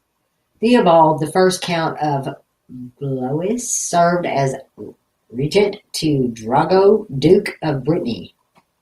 Theobald the First, Count of Blois served as Regent to Drogo, Duke of Brittany.